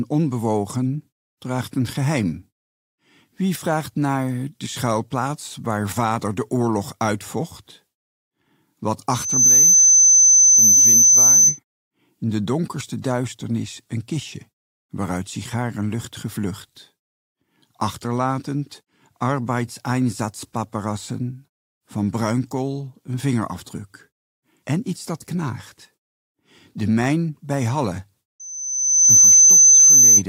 onbewogen, draagt een geheim. Wie vraagt naar de schuilplaats waar vader de oorlog uitvocht? Wat achterbleef, onvindbaar, in de donkerste duisternis een kistje, waaruit sigarenlucht gevlucht. Achterlatend arbeidseinsatzpapperassen, van bruinkool een vingerafdruk en iets dat knaagt. De mijn bij Halle. Een verstopt verleden.